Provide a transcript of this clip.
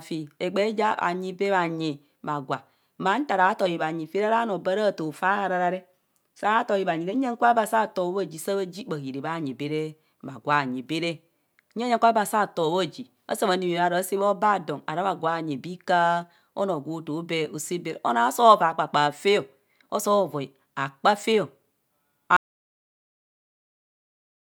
fi, egbee ja anyi bee bhanyi bha gwaa maa ntaraa tuoe bhanyi bạạ re ara noo ba ra tuo fa harara re saa tuoe bhanyi bạạ nyaa kwa abee asaa tuo bho bhaji saa bhaji, bha haare bhanyi bạạ re bha gwa nyi bạạ re. nya nyang kwa bre saa bha too bho bhsji asaa bha namạnạ bha ro baa saa bho bhe adon ara gwa nyi bii kaa onoo gwo too bee bee asaa onaa osoo voi akpakpss fe. osoa voi akpaa fe o and